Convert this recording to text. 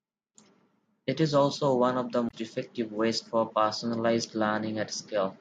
It is also one of the most effective ways for personalized learning at scale.